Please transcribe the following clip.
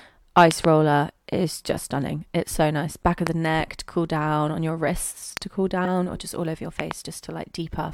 ice roller is just stunning. It's so nice. Back of the neck to cool down, on your wrists to cool down, or just all over your face just to like deepuff,